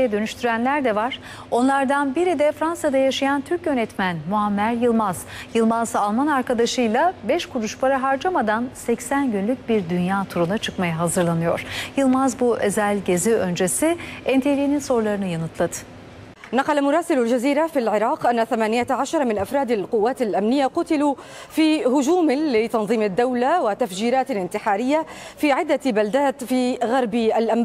dönüştürenler de var. Onlardan biri de Fransa'da yaşayan Türk yönetmen Muammer Yılmaz. Yılmaz Alman arkadaşıyla 5 kuruş para harcamadan 80 günlük bir dünya turuna çıkmaya hazırlanıyor. Yılmaz bu özel gezi öncesi NTV'nin sorularını yanıtladı. نقل مراسل الجزيرة في العراق أن 18 من أفراد القوات الأمنية قتلوا في هجوم لتنظيم الدولة وتفجيرات انتحارية في عدة بلدات في غرب الأنبار